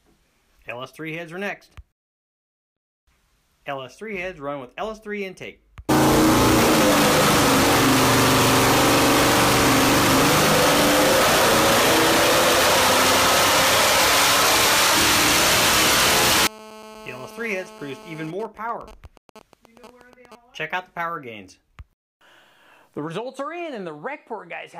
LS3 heads are next. LS3 heads run with LS3 intake. The LS3 heads produced even more power. You know Check out the power gains. The results are in and the rec guys